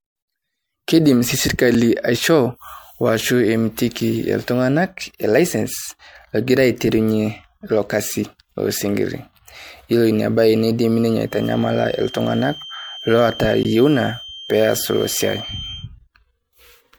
Keidim sirikali aishoo o ashuu emitiki e ltung'anak e lisence egira aiturunye lo kasi oo sinkirr. Yuoo nia baai neidim ninyee aaitanyamal ltung'ana lotaa yunaa pees lo siai.